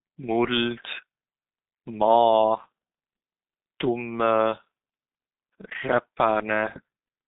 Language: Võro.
muld, maa, tummõ, räpäne.